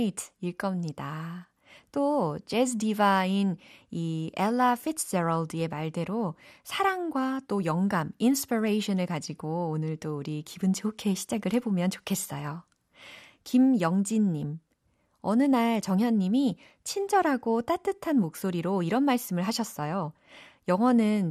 일 겁니다. 또 재즈 디바인 이 엘라 피츠제럴드의 말대로 사랑과 또 영감, 인스퍼레이션을 가지고 오늘도 우리 기분 좋게 시작을 해보면 좋겠어요. 김영진님, 어느 날 정현님이 친절하고 따뜻한 목소리로 이런 말씀을 하셨어요. 영어는